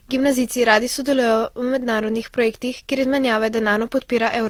Gimnazijci radi sodelujejo v mednarodnih projektih, kjer izmenjave denarno podpira